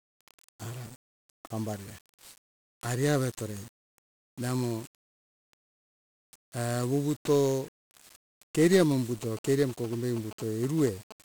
ara pambare aria wetore namo e wuwuto keria umbuto keria kogumbe umbuto irue